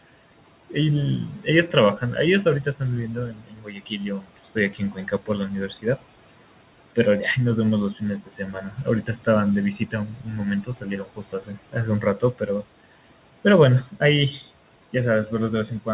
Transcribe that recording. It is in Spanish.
Y l- ellos trabajan, ellos ahorita están viviendo en, en Guayaquil, yo, yo estoy aquí en Cuenca por la universidad, pero ay, nos vemos los fines de semana. Ahorita estaban de visita un, un momento, salieron justo hace, hace un rato, pero, pero bueno, ahí ya sabes, verlos de vez en cuando,